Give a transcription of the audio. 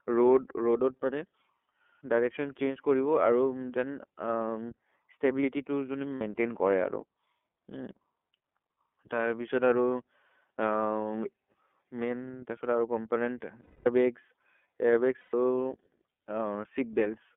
Road, road out प्रए, direction change करिबो, अरो, जन्, स्तबिलित्य् तु जुने मैन्तैन् करे अरो। त अबिसोद्, अरो, मैन्, त अबिसोद्, अरो, चोम्पोनेन्त्, ऐर्बग्स्, ऐर्बग्स्, अरो, सेअत्बेल्त्स्।